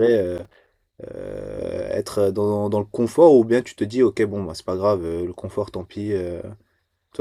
euh, euh, être dans, dans le confort ou bien tu te dis, ok, bon, bah, c'est pas grave, euh, le confort, tant pis. euh, de toute